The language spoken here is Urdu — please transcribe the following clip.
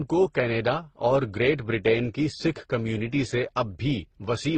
کو کینیڈا اور گرے ٹبرٹین کی سکھ کمیونٹی سے اب بھی وسیع